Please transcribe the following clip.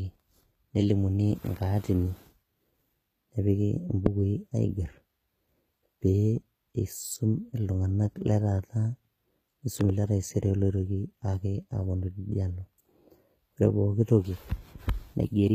tenelimuni inkaatini, nepiki imbukui aiger, pee eisum iltung'ana taata ashu le taisere pee eitoki ake awuonu teidialo. Ore pooki toki naigeri